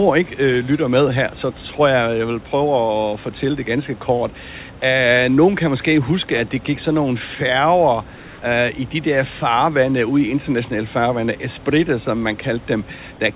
mor ikke øh, lytter med her, så tror jeg, jeg vil prøve at fortælle det ganske kort. Uh, nogen kan måske huske, at det gik sådan nogle færger uh, i de der farvande, ude i internationale farvande, espritte, som man kaldte dem. Der